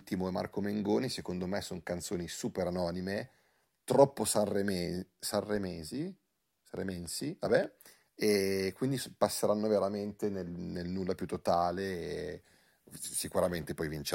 Ultimo e Marco Mengoni, secondo me, sono canzoni super anonime, troppo sanreme- sanremesi, sanremensi, vabbè, e quindi passeranno veramente nel, nel nulla più totale. E sicuramente poi